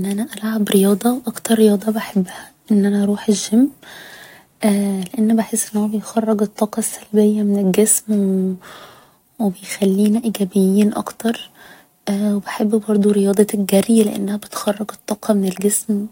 أنا ألعب رياضة و اكتر رياضة بحبها أن أنا أروح الچيم لان بحس انه بيخرج الطاقة السلبية من الجسم و بيخلينا إيجابيين اكتر و بحب برضه رياضة الجري لأنها بتخرج الطاقة من الجسم